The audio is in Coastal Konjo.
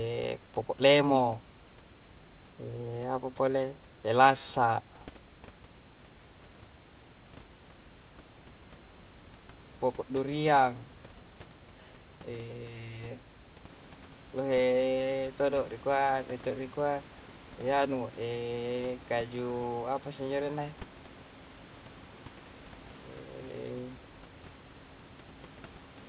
poko' lemo apa pale tellasa, poko' duriang, lohe to'do rikua ritu rikua anu kaju apa si injo erenna